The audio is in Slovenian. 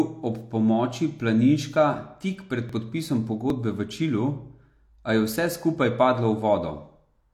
ob pomoči Planinška tik pred podpisom pogodbe v Čilu, a je vse skupaj padlo v vodo.